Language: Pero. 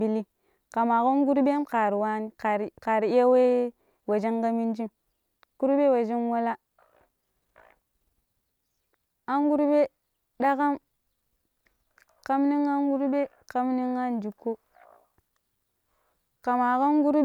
pili, ke ma kan kurbe kari wa kari kari-ka-kari we we bngƙo mminiji kurbe we shin wala. An kurɓe ɗakan ƙam nen an kurɓe ƙam nen anjiƙƙo ke ma kan kurbe